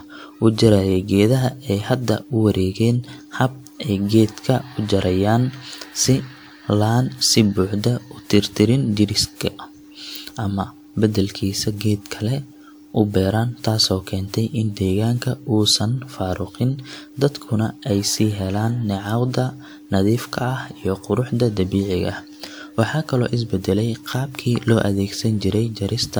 ujaraye geedaha ay hada uwaregeen habka ay gerfka ujarayaan si ay uwadaan si buxdo, loadegsan karee deganka